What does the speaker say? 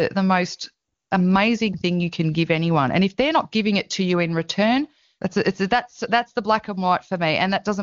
the most amazing thing you can give anyone. And if they're not giving it to you in return, that's a, it's a, that's that's the black and white for me, and that doesn't